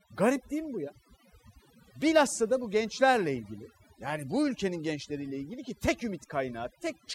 Garip değil mi bu ya? Bilhassa da bu gençlerle ilgili. Yani bu ülkenin gençleriyle ilgili ki tek ümit kaynağı, tek